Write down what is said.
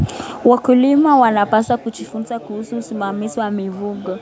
Wakulima wanapaswa kujifunza kuhusu usimamizi wa mifugo.